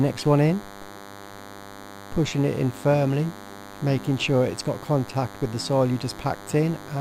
next one in, pushing it in firmly, making sure it's got contact with the soil you just packed in